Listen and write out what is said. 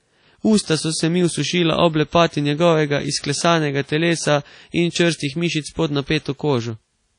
Usta so se mi osušila ob lepoti njegovega izklesanega telesa in čvrstih mišic pod napeto kožo.